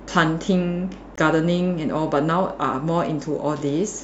planting gardening and all but now are more into all these